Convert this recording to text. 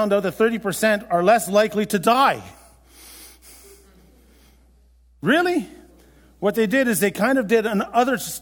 out that 30% are less likely to die. Really? What they did is they kind of did another,